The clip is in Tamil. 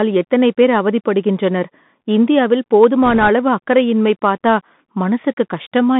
எத்தனை பேர் அவதிப்படுகின்றனர். இந்தியாவில் போதுமானாளவு அக்கறையின்மை பாத்தா மனசுக்கு கஷ்டமா